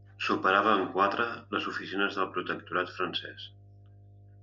superava en quatre les oficines del Protectorat francès.